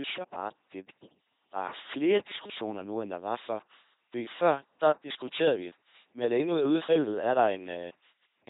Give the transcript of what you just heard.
synes jeg bare, det, der er flere diskussioner nu, end der var før. For før, der diskuterede vi, med det endnu ude i feltet, er der en, øh,